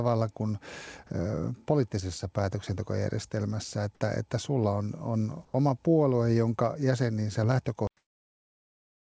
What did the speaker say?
tavalla kuin poliittisessa päätöksentekojärjestelmässä, että, että sulla on, on oma puolue, jonka jäseniin sä lähtökohtaisesti